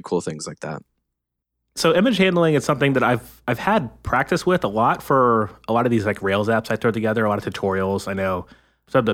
cool things like that so image handling is something that I've I've had practice with a lot for a lot of these like Rails apps I throw together, a lot of tutorials. I know some of the